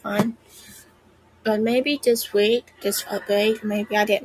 fine. But maybe this week, this update, maybe I get